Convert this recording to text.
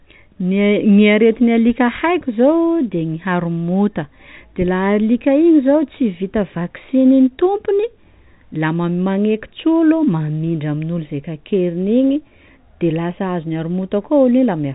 Ny- gny aretin'ny alika haiko zao de gny harimonta, de laha alika iny zao tsy vita vaksinin'ny tompony la ma- magnekitsy olo mamindra amin'olo zay kakeriny igny de lasa azon'ny haromonta koa olo i la